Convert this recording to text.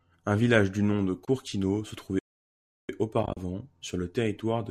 Un village du nom de Kourkino se trouvait auparavant sur le territoire de